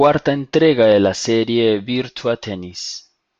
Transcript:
cuarta entrega de la serie Virtua Tennis.